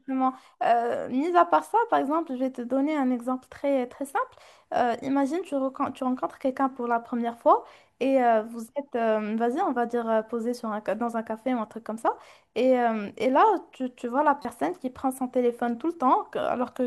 exactement. Euh, mis à part ça, par exemple, je vais te donner un exemple très, très simple. Euh, imagine, tu, recon- tu rencontres quelqu'un pour la première fois et euh, vous êtes, euh, vas-y, on va dire, euh, posé sur un, ca- dans un café ou un truc comme ça. Et, euh, et là, tu, tu vois la personne qui prend son téléphone tout le temps que- alors que